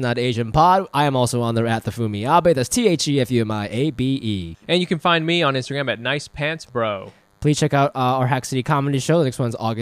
Not Asian Pod. I am also on there at the Fumi Abe. That's T H E F U M I A B E. And you can find me on Instagram at Nice Pants Bro. Please check out uh, our Hack City Comedy Show. The next one's August